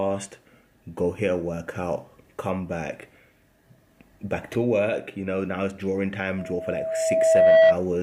fast, go here workout, come back, back to work. You know, now it's drawing time, draw for like six, seven hours